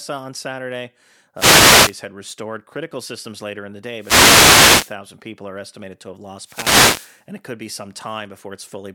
on Saturday. Uh, authorities had restored critical systems later in the day, but some 500,000 people are estimated to have lost power, and it could be some time before it's fully